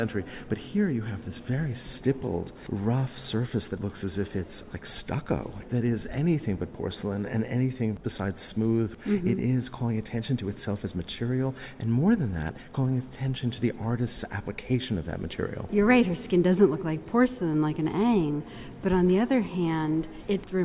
century, but here you have this very stippled, rough surface that looks as if it's like stucco, that is anything but porcelain and anything besides smooth truth. Mm-hmm. It is calling attention to itself as material, and more than that, calling attention to the artist's application of that material. You're right, her skin doesn't look like porcelain, like an Ingres, but on the other hand, it